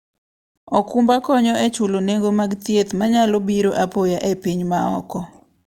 okumba konyo e chulo nengo mag thieth manyalo biro apoya e piny maoko.